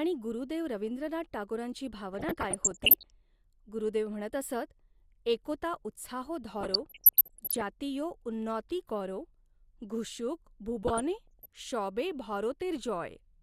आणि गुरुदेव रविंद्र नाथ टागोरांची भावना काय होती, गुरुदेव म्हणत असत एकोता उत्साहो धॉरो, जातियो उन्नॉति कॉरो, घुशुक भुबॉने शॉबे भारोतेर जॉय!